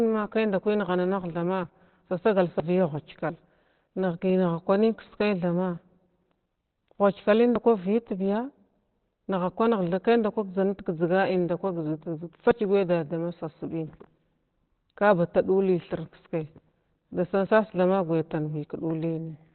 ma kay ndakəy nighana-nghəg thama sa sagal da vəya ghwaghlla nəkgəy nəghwa kwa nən kiskay thama ghragchellən ndakəy vəyət biya nghkwa nəlgwa kay ndakəy gizanət gəjzga inda kəy gjzət gəjzga fək gyadəda ma sasbən ka ba tada ɗullən thrin kiskay da san sas thama gwəya tan bi k ɗulləni